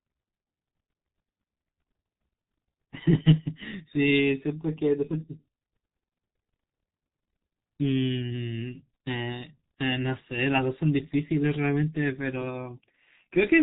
Sí, siento que... Mm, eh, eh, no sé, las dos son difíciles realmente, pero creo que